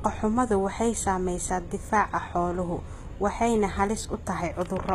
Nafaqo-xumadu waxay saamaysaa difaaca xooluhu, waxayna halis u tahay cudurro.